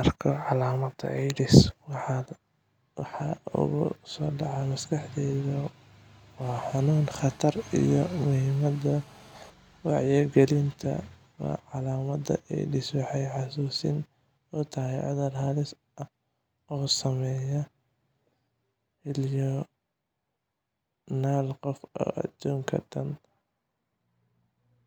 arko calaamadda AIDS, waxa igu soo dhacaya maskaxdayda waa xanuun, khatar, iyo muhiimadda wacyigelinta. Calaamadda AIDS waxay xusuusin u tahay cudur halis ah oo saameeya milyoonaal qof adduunka oo dhan.